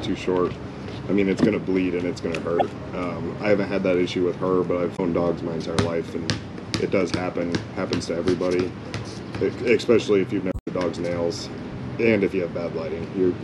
too short, I mean, it's going to bleed and it's going to hurt. Um, I haven't had that issue with her, but I've owned dogs my entire life and it does happen, happens to everybody, especially if you've never a dog's nails and if you have bad lighting, you